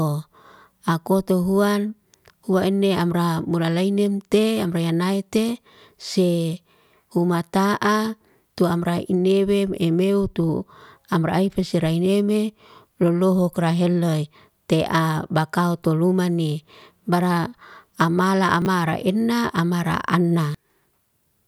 Akoto huan. Huaene amra mula leinemte. Amra yanaete. Se umata'a. Tu amra inewem emmeun. Tu amraife sirainebe. Luhuhukra heloy. Te'a bakaw tulumani, bara amala amara ina, amara ana.